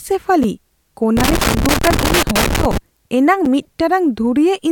ᱥᱮᱯᱷᱟᱞᱤ, ᱠᱳᱱᱟ ᱨᱮ ᱛᱤᱸᱜᱩᱣᱟᱠᱟᱱ ᱩᱱᱤ ᱦᱚᱲ ᱫᱚ ᱮᱱᱟᱱ ᱢᱤᱫ ᱴᱟᱲᱟᱝ ᱫᱷᱩᱨᱤᱭᱟᱹ